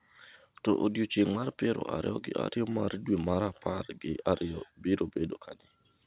To odiechieng’ mar piero ariyo gi ariyo mar dwe mar apar gi ariyo biro bedo kanye?